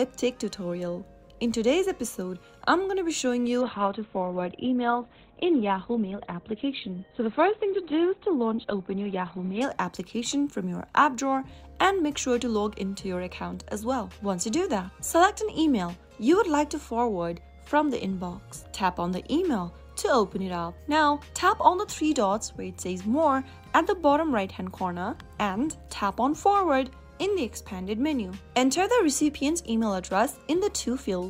WebTech Tutorial. In today's episode, I'm going to be showing you how to forward emails in Yahoo Mail application. So the first thing to do is to launch open your Yahoo Mail application from your app drawer and make sure to log into your account as well. Once you do that, select an email you would like to forward from the inbox. Tap on the email to open it up. Now, tap on the three dots where it says More at the bottom right hand corner and tap on Forward in the expanded menu. Enter the recipient's email address in the To field.